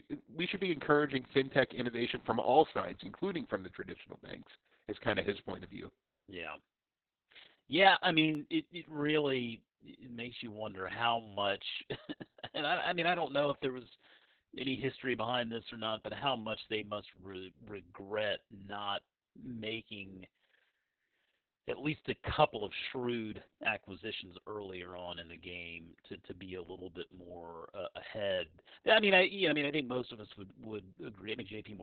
we should be encouraging fintech innovation from all sides, including from the traditional banks. Is kind of his point of view. Yeah, yeah. I mean, it, it really it makes you wonder how much. and I, I, mean, I don't know if there was any history behind this or not, but how much they must re- regret not making at least a couple of shrewd acquisitions earlier on in the game to, to be a little bit more uh, ahead. I mean, I you know, I mean, I think most of us would would agree. I mean, J.P.